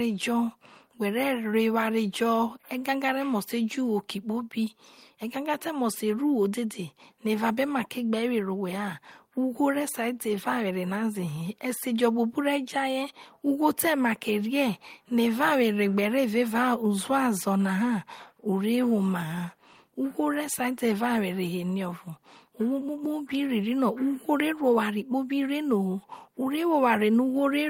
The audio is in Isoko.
to were re eware jo ega ga re mose jo uwo okeokpobi egaga te ma ke ro uwo dede no eva be ma ke gbe were owhe ha ugho re sai de evawere na ze we ese jo buo bu re ja ge ugho te mala rie yo evaware gbe ro evao uzuzo na ha ore woma ha ugho re sai deveva were he movo owho kpokpobi bi riri no ugho re luo eware kpobi re no ho ore wo oware no ugho re